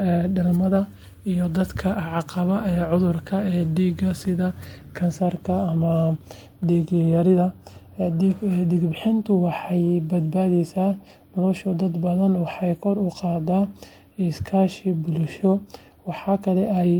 dhalmada, iyo dadka qaba cudurrada dhiigga sida kansarka ama dhiig-yarida. Dhiig bixintu waxay badbaadisaa nolosha dad badan waxayna kor u qaaddaa is-kaashi bulsho. Waxa kale oo ay